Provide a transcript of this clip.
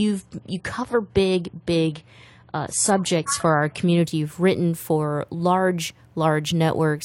you cover big big uh, subjects for our community you've written for large large networks